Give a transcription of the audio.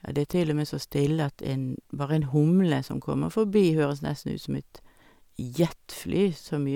Ja, det er til og med så stille at en bare en humle som kommer forbi, høres nesten ut som et jetfly så mye